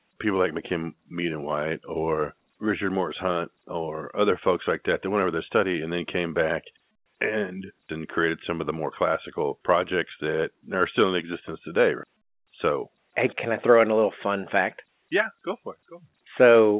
People like McKim Mead and White or Richard Morris Hunt or other folks like that that went over to study and then came back and then created some of the more classical projects that are still in existence today. So, hey, can I throw in a little fun fact? Yeah, go for it. Go. For it. So,